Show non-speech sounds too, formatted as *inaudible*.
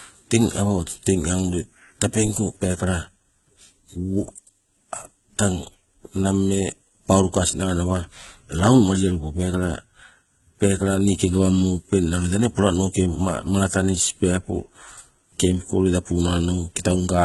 Teng awa owatu teng ang ule tabengko peekala *hesitation* tang nammee paulukas naa nawa launumalialuko peekala niike gawammo ninang loida nee polanoke matanis pepo kemp ko loida kunno mamubili kitaunga